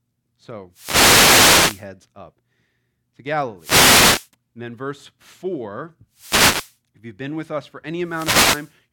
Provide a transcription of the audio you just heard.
so he heads up to galilee and then verse 4 if you've been with us for any amount of time